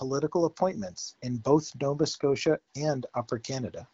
political appointments in both Nova Scotia and Upper Canada.